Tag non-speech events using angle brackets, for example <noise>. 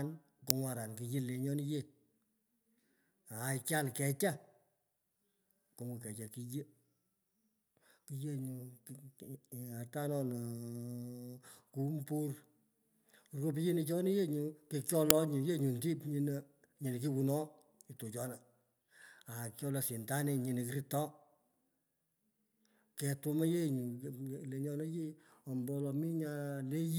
kungwin aran kiyiyoi lenyoni yee, aai, kyal kechaa, kungwin kecha kiyii kiyii nyo <hesitation> kunyonaa kumbur. Ropyenichoni yee nyu kokyyoloi nyu yee nyu dip nyino, nyino kiwunoi tuchona, aa, kyoloi sintani nyino kuritoi ketumu yee nyuu, lenyona yee, ombo wolo mi nya le